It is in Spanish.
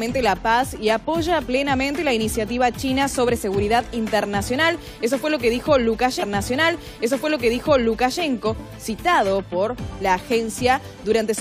la paz y apoya plenamente la iniciativa china sobre seguridad internacional. Eso fue lo que dijo Lukashenko, citado por la agencia durante su